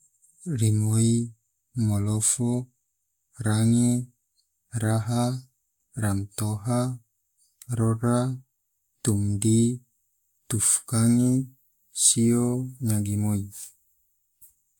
Rimoi, malofo, range, raha, ramtoha, rora, tomdi, tufkange, sio, nyagi moi.